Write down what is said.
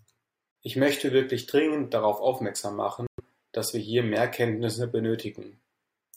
Ich möchte wirklich dringend darauf aufmerksam machen, dass wir hier mehr Kenntnisse benötigen.